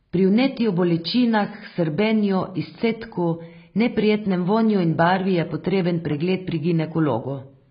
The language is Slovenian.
Pri vnetju, bolečinah, srbenju, izcedku, neprijetnem vonju in barvi je potreben pregled pri ginekologu.